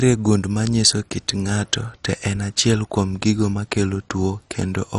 gund manyiso kit ng'ato to en achiel kuom gigo makelo tuo kendo